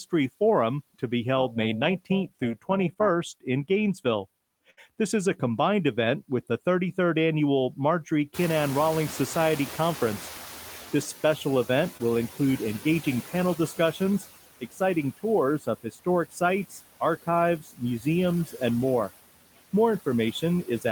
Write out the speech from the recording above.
History Forum to be held May 19th through 21st in Gainesville. This is a combined event with the 33rd Annual Marjorie Kinnan Rawlings Society Conference. This special event will include engaging panel discussions, exciting tours of historic sites, archives, museums, and more. More information is at